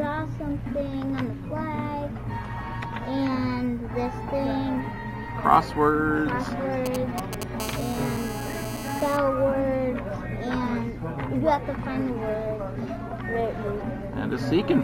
draw something on the flag, and this thing. Crosswords. Crosswords, and spell words, and you have to find the words movie. And a seek and